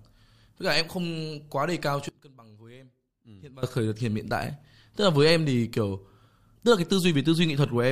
tức là em không quá đề cao chuyện cân bằng với em ừ. hiện vào khởi hiện hiện tại tức là với em thì kiểu tức là cái tư duy về tư duy nghệ thuật của em